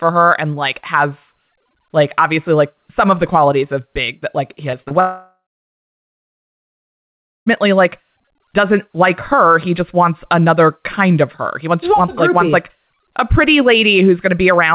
for her, and like has like obviously like some of the qualities of Big that like he has the ultimately like doesn't like her. He just wants another kind of her. He wants, he wants, wants like wants like a pretty lady who's going to be around